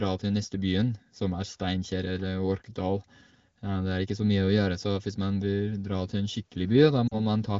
dra til neste byen, som er Steinkjer eller Orkdal, ja, det er ikke så mye å gjøre, så hvis man vil dra til en skikkelig by, da man ta